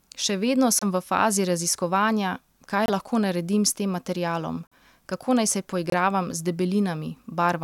Še vedno sem v fazi raziskovanja, kaj lahko naredim s tem materialom, kako naj se poigravam z debelinami,